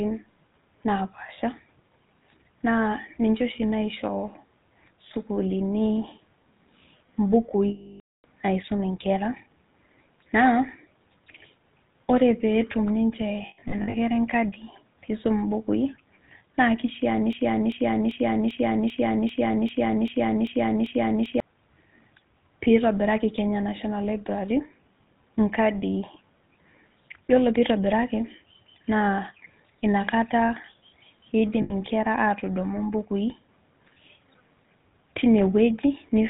napasha naa ninche oshi naisho sukuulini imbukui nisum inkera naa ore peetum ninche nena kera enkadi pisum imbukui naa kishaa pitobiraki Kenya National Library inkadii , yiolo pitobiraki naa inakata idim inkera atudumu imbukui tine wueji